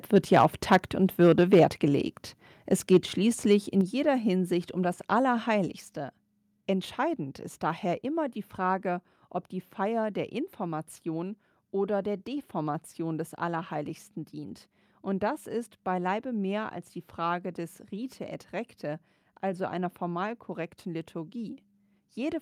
wird ja auf Takt und Würde Wert gelegt. Es geht schließlich in jeder Hinsicht um das Allerheiligste. Entscheidend ist daher immer die Frage, ob die Feier der Information oder der Deformation des Allerheiligsten dient. Und das ist beileibe mehr als die Frage des Rite et Recte, also einer formal korrekten Liturgie. Jede